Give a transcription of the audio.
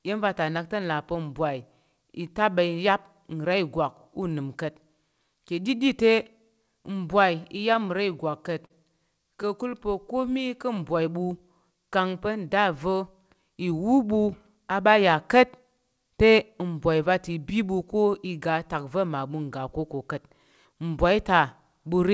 iyen vata nak te nlà pa̱ mbwai i ta ba iyap nra ìgwak unəm ka̱t ka̱ ɗiɗi te mbwai iyap nra ìgwak ka̱t ka̱kul pa̱ komi ka̱ mbwai ɓu kang pa nda va̱ iwu ɓu a ɓa ya ka̱t te mbwai vata ibi ɓu ko iga atak va̱ mmaɓu ga ko ka̱t mbwai ta ɓu